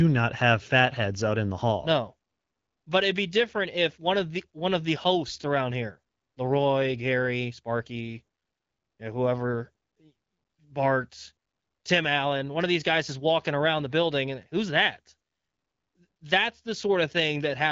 not have fatheads out in the hall. No. But it'd be different if one of the one of the hosts around here, Leroy, Gary, Sparky, you know, whoever, Bart, Tim Allen, one of these guys is walking around the building, and who's that? That's the sort of thing that